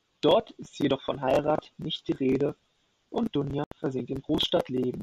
Dort ist jedoch von Heirat nicht die Rede und Dunja versinkt im Großstadtleben.